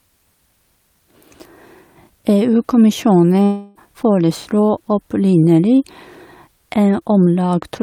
EU-kommisjonen foreslo opprinnelig en omlag